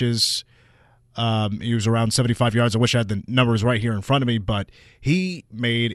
catches. Um, he was around 75 yards. I wish I had the numbers right here in front of me, but he made